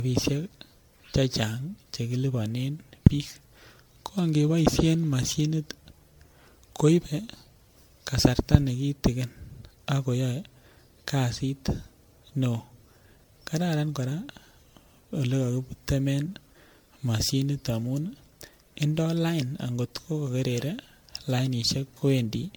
rabisiek chechang Che kilipanen bik ko angeboisien mashinit ko ibe kasarta nekiten ak yoe kasiit neo kora kora ko Kararan ngeboisien mashinit amun olon kikerere lainisiek kondoi